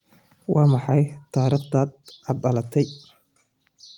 Waa maxay taariikhda aad dhalatay?